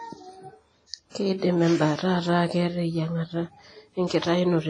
Keidim embaata ataa keeta eyieng'ata enkitainoto